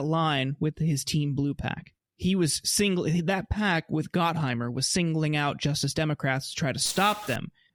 line with his team blue PAC. He was single that PAC with Gottheimer was singling out Justice Democrats to try to stop them